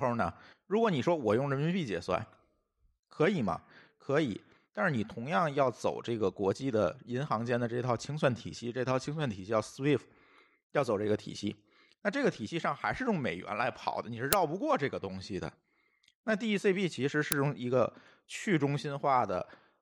候呢，如果你说我用人民币结算，可以吗？可以。但是你同样要走这个国际的银行间的这套清算体系，这套清算体系叫 SWIFT，要走这个体系。那这个体系上还是用美元来跑的，你是绕不过这个东西的。那 DECp 其实是用一个去中心化的、